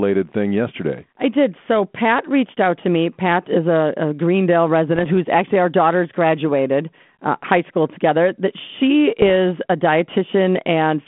related thing yesterday. I did. So Pat reached out to me. Pat is a, a Greendale resident who's actually our daughters graduated uh, high school together. That she is a dietitian and